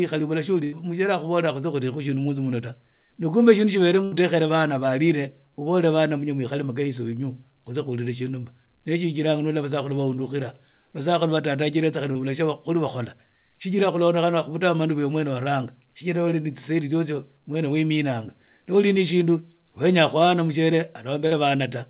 khari obula tsio olia mushiere akhuboola khunye khutechi khu tsiindu munzu muno ta na khumbe tsivere mu udetsiere bana balire ubolle bana munye mwikhare khuli mulire v tsindu tsio tsijira basakhulu bakhulukira basakhulu vadadashira khali babula tsia khuli bakhola tsijira khulondekha budamanu hibu ni mwene waranga tsijira no wali ne tssendi tsyotsyo mwne waimina ni oli ne tshindu wenya khuhana khu mushiere alombele bana ta